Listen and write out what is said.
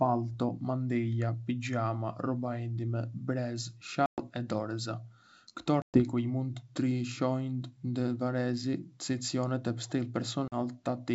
Pallto, mantila, pijama, rroba intime, brez, shall e doreza. Ktò artikuj mund të ndryshojndë ndë varësi të sezonit e stilit personal të atij